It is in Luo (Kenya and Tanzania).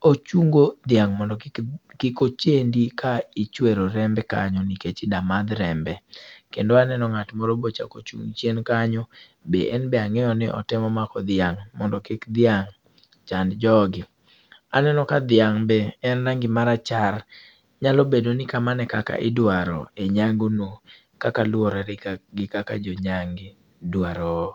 ochungo dhiang' mondo kik kik ochendi ka ichwero rembe kanyo, nikech idwa madh rembe. Kendo aneno ngáto moro be ochak ochung' chien kanyo. Be enbe angéyo ni otemo mako dhiang', mondo kik dhiang' chand jogi. Aneno ka dhiang' be en rangi ma rachar, nyalo bedo ni kamano e kaka idwaro e nyango no, kaka luwore gi ka gi kaka jo nyange dwaro